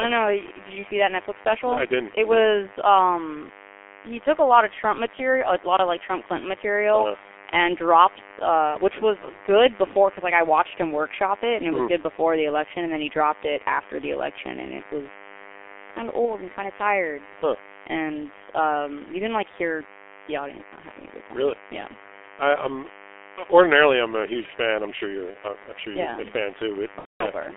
no, no. Did you see that Netflix special? No, I didn't. It I was didn't. um he took a lot of Trump material, a lot of like Trump Clinton material uh-huh. and dropped uh which was good before cuz like I watched him workshop it and it was mm. good before the election and then he dropped it after the election and it was kind of old and kind of tired. Huh. And um you can like hear the audience not having a good time. Really? Yeah. I, I'm ordinarily I'm a huge fan. I'm sure you're. Uh, I'm sure you're yeah. a fan too. But love yeah,